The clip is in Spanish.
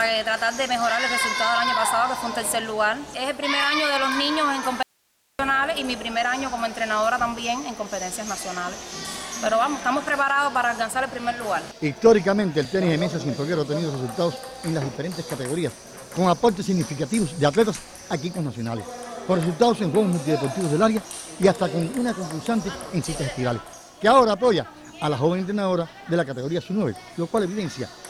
tratar de mejorar el resultado del año pasado, que fue un tercer lugar. Es el primer año de los niños en competencias nacionales y mi primer año como entrenadora también en competencias nacionales. Pero vamos, estamos preparados para alcanzar el primer lugar. Históricamente el tenis de mesa sin ha tenido resultados en las diferentes categorías, con aportes significativos de atletas a equipos nacionales, con resultados en juegos multideportivos del área y hasta con una concursante en citas estivales, que ahora apoya a la joven entrenadora de la categoría sub-9, lo cual evidencia